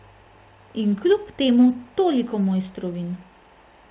In kljub temu toliko mojstrovin!